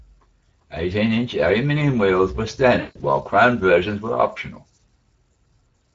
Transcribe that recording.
Eighteen-inch aluminum wheels were standard, while chromed versions were optional.